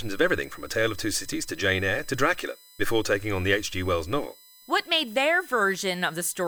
of everything from A Tale of Two Cities to Jane Eyre to Dracula before taking on the H.G. Wells novel. What made their version of the story